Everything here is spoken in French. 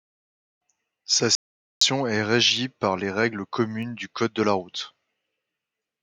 Sa circulation est régie par les règles communes du code de la route.